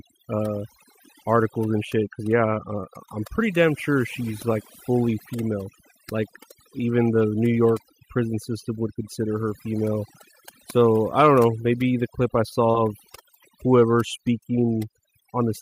uh, articles and shit because yeah, uh, I'm pretty damn sure she's like fully female. Like even the New York prison system would consider her female. So I don't know. Maybe the clip I saw of whoever speaking on the